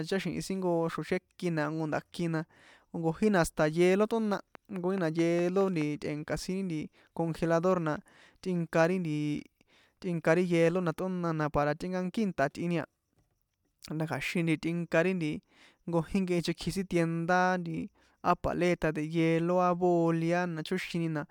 ticháxi̱hin sin ijnko xro̱xé ikin na jnko nda̱ kin na jnkojín na hasta hielo tꞌóna nkojin na hielo tꞌe̱nka sin nti congelador na tꞌinka ri nti tꞌinka ri hielo na tꞌóna na para tꞌinkankí inta itꞌini a na kja̱xin tꞌinka nkojín ri nkehe nchekji sin tienda nti á paleta de hielo a boli a na chóxini na